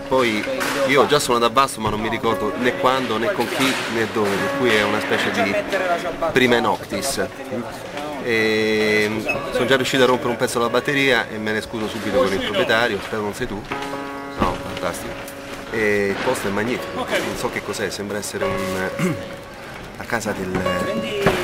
poi io già sono da Vasto ma non mi ricordo né quando, né con chi, né dove, per cui è una specie di prima noctis. E sono già riuscito a rompere un pezzo della batteria e me ne scuso subito con il proprietario, spero non sei tu. No, fantastico. E il posto è magnifico, non so che cos'è, sembra essere un la casa del, prendi,